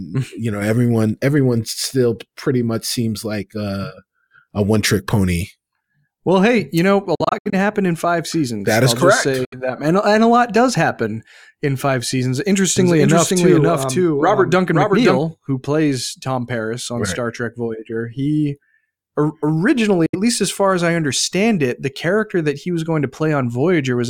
and you know everyone everyone still pretty much seems like uh, a one-trick pony well, hey, you know, a lot can happen in five seasons. That is I'll correct. say that, and, and a lot does happen in five seasons. Interestingly enough, too, um, Robert Duncan McNeil, who plays Tom Paris on right. Star Trek Voyager, he originally, least as far as I understand it, the character that he was going to play on Voyager was